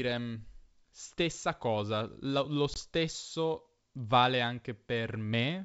mm, stessa cosa, lo, lo stesso vale anche per me,